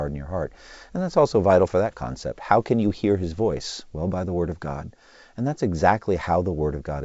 harden your heart. And that's also vital for that concept. How can you hear his voice? Well, by the Word of God. And that's exactly how the Word of God